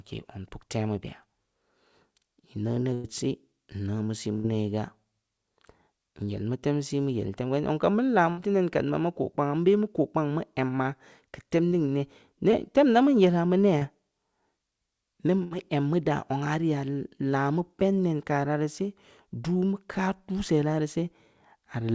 zong puktemu beyaa, ii neu neugeud sii, meu sii, meu neun gaa, nyal mu tem sii mu yel tem gaa, zong kam beud nlaa mu teu nen kaad maa. mu ko kpangha, nbeh mu koo kpang mu em yaa, keu tem ning neh, neh, tem da meun yelaa, mu neyha, nem em mu daa zong aah ye rii ya, laa mu kaa nen karaa yerii seh, duu mu kaa dduusel aah yerii seh, aah rii